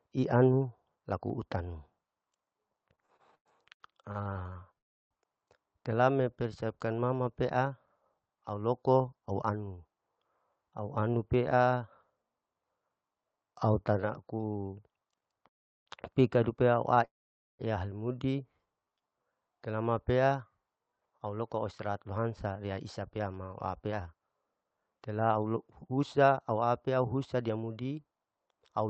ianu laku utanu. setelah mempersiapkan mama pea au loko au anu, au anu pea au tanaku pikadu pea aiya halamudi ite nama pea au loko au istrahat lohansa riya isa pea ma apea, setelah husa au hp lo husa dia mudi au